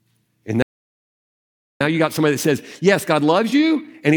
And now you got somebody that says, Yes, God loves you and He